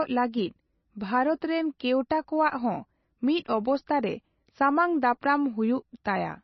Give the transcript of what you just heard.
ᱞᱟᱹᱜᱤᱫ ᱵᱷᱟᱨᱚᱛ ᱨᱮᱱ ᱠᱮᱣᱴᱟ ᱠᱚᱣᱟᱜ ᱦᱚ ᱢᱤᱫ ᱚᱵᱚᱥᱛᱷᱟ ᱨᱮ ᱥᱟᱢᱟᱝᱫᱟᱯᱨᱟᱢ ᱦᱩᱭᱩᱜ ᱛᱟᱭᱟ᱾